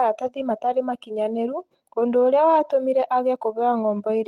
maratathi matarĩ makinyanĩru ũndũ ũria watũmire age kũheo ngombo